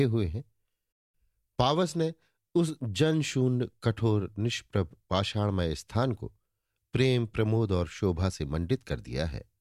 हुए हैं पावस ने उस जनशून्य कठोर निष्प्रभ पाषाणमय स्थान को प्रेम प्रमोद और शोभा से मंडित कर दिया है